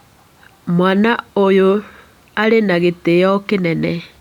Mwaana ũyũ arĩ na gĩtĩo kĩnene.